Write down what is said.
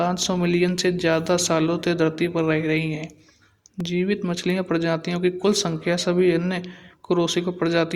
पाँच सो मिलियन से ज्यादा सालों ते ज्यादा से धरती पर रेंग रही ह। जीवित मछलियाँ प्रजातियों